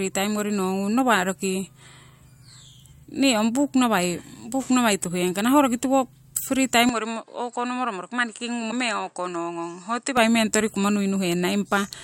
free time ngori ngongung, nawa' roki, nii ong buk nawai, buk nawai tuheng kana ho roki tiwo free time ngori o'konomoromo roki manni kingumo meng o'konongong ho tiwai torikumo nui nuhenana. Impa